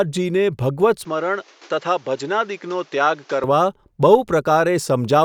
પ્રહલ્લાદજીને ભગવત્સમરણ તથા ભજનાદિકનો ત્યાગ કરવા, બહુ પ્રકારે સમજાવવા